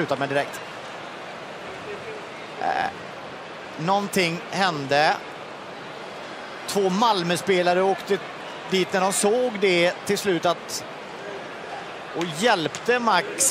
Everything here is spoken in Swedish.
sluta med direkt. Eh, någonting hände. Två Malmöspelare åkte dit när de såg det till slut att och hjälpte Max